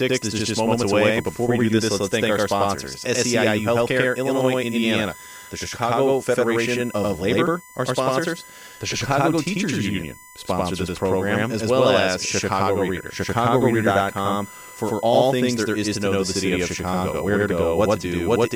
6th is just moments away. But before we do this, let's thank our sponsors SEIU Healthcare, Illinois, Indiana, the Chicago Federation of Labor, our sponsors, the Chicago Teachers Union, sponsor this program, as well as Chicago Reader, chicagoreader.com for all things there is to know the city of Chicago, where to go, what to do, what to